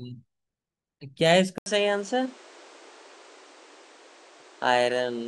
क्या है इसका सही आंसर आयरन